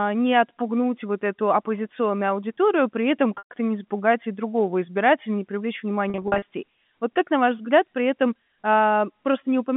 не отпугнуть вот эту оппозиционную аудиторию, при этом как-то не запугать и другого избирателя, не привлечь внимание властей. Вот как, на ваш взгляд, при этом а, просто не